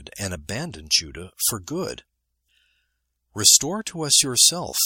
and abandoned Judah for good. Restore to us yourself,